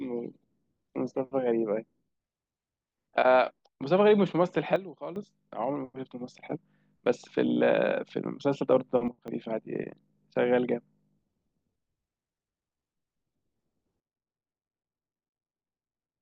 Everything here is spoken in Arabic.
اسمه مصطفى غريب ايوه آه مصطفى غريب مش ممثل حلو خالص عمري ما شفت ممثل حلو بس في ال- في المسلسل ده برضه دمه خفيف عادي شغال جامد